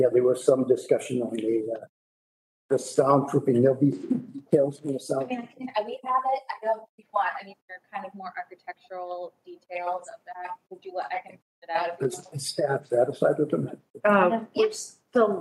yeah, there was some discussion on the uh, the soundproofing. There'll be details from the sound. I mean, I can, we have it. I don't want. I mean, there are kind of more architectural details of that. Would you? I can put it out. Is, is staff satisfied with them? Uh, um, we're still